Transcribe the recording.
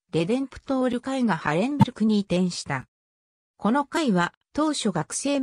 レデンプトール会がハレンベルクに移転した。この会は、当初学生